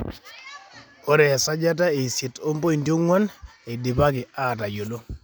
oe esajata e eisiet o poniti ong'uan eidipaki aatayiolo